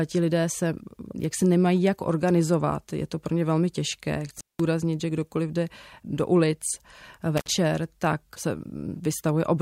ti lidé se jak se nemají jak organizovat. Je to pro ně velmi těžké. Chci zdůraznit, že kdokoliv jde do ulic eh, večer, tak se vystavuje